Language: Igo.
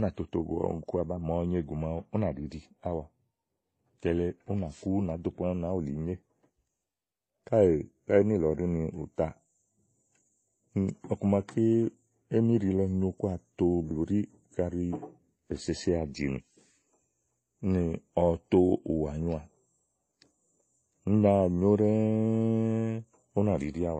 nà toto go ɔku baba màa ɔwɔ nyegù màawu, ú nà ɖìɖi áwa kele ú nà kú ú nàá ɖo pòo ányi ú nàáwulí inyé káèè káyí níìlɔ ɖí ni ùtàa. ɔku maké émíɖi lɔ nyo kɔà blù ɖi kaɖi è seseà dinì úni ɔwɔ to ùwànyoà úni ú nà nyó ɖɛ̀ɛ̀, ú nà ɖiɖiáwa.